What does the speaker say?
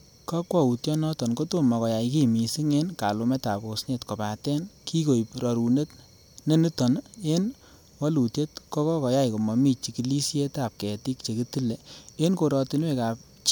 kakwoutyonoton kotomo koyai kiy missing en kalumetab osnet, kobaten kikoiib rorunet neniton en wolitiet ko koyai komomi chigilsietab ketik chekitile en korotinwek ab